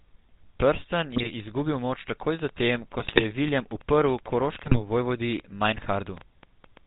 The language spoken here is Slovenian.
Prstan je izgubil moč takoj zatem, ko se je Viljem uprl koroškemu vojvodi Majnhardu.